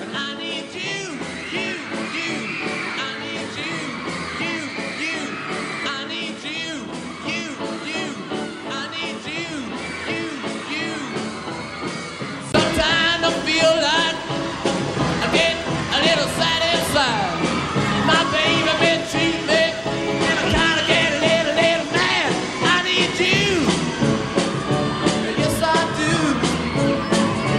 and I need you.